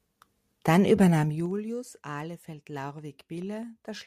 Dann übernahm Julius Ahlefeldt-Laurvig-Bille das